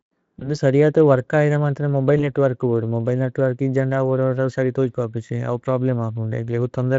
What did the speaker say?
സരിയതേ। വോര്ക ഐദ മന്ത്ര mobile network mobile network. ജന്ദ ഔര് സരി തോജ്പവ്പുഛു ഔ പ്രോബ്ലേമ് ഹപ്പുന്ദു। ഏന്കേലേഗു ഥോന്ദര